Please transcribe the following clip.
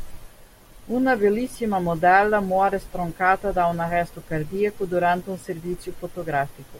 Una bellissima modella muore stroncata da un arresto cardiaco durante un servizio fotografico.